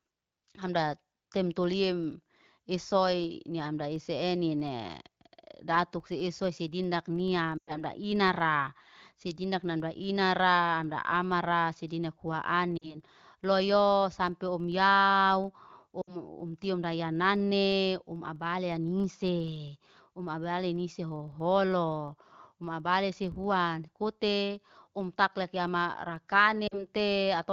Hamdat temtoliyem esoi ni amda ese e enine, datuk si esoi si dindak niyam dainara. Sedindak nam dainara, amda amara sedindak hua aninin. Loiyo sampe omyauu om omtium omdaya nane omabalia nisee. Omabalia nise hoholoy, omabalia sehuan kote omtaklekia ama rakanemte atoni